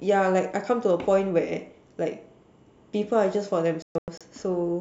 yeah like I come to a point where like people are just for themselves so